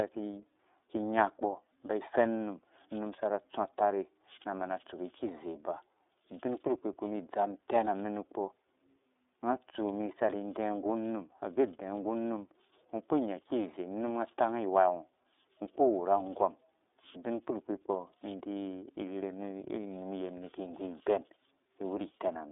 iki inya kpɔ inba ifɛn unum unum asaka atsu atare na mana atsuke kize iba ubin kpurkpi wku ni idzaa umum itɛnamɛm nukpo unga atsu umum isari indɛɛ nggu unum age udɛɛ nggu unum ungo ukpuru unga kize unum uga atanga iwango ungo ukpuru uwura angɔm ubinkpurkpi kpɔ umum iki irherhe ri iri inumyɛ umum iki ingu ibɛn iwuri itɛnamɛn